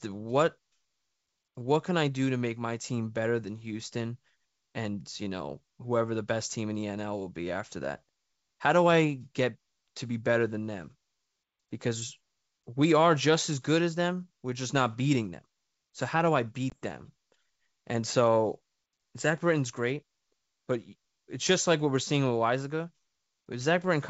the what what can I do to make my team better than Houston and, you know, whoever the best team in the NL will be after that. How do I get to be better than them? Because we are just as good as them, we're just not beating them. So how do I beat them? And so Zach Britton's great, but it's just like what we're seeing with Loáisiga if Zach Britton